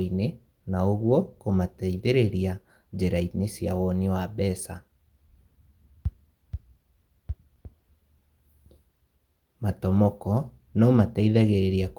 na ũguo kũmateithĩrĩria njĩra-inĩ cia woni wa mbeca, matomoko no mateithagĩrĩria